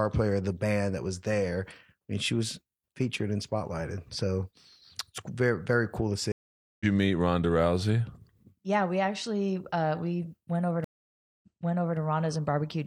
player of the band that was there. I mean, she was featured and spotlighted. So it's very very cool to see. you meet Ronda Rousey? Yeah, we actually uh, we went over to Ronda's and barbecued